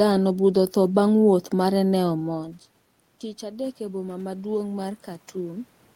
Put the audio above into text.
obudho tho bang wouth mare ne omonj. tich adek e boma maduong mar Khaurtum